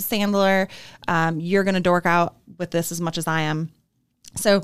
Sandler, um, you're going to dork out with this as much as I am. So,